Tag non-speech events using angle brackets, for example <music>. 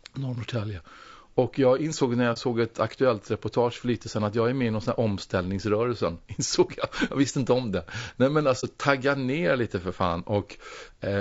Norrtälje. Och jag insåg när jag såg ett aktuellt reportage för lite sedan att jag är med i någon sån här omställningsrörelsen. <laughs> Insåg jag, jag visste inte om det. Nej men alltså tagga ner lite för fan och eh,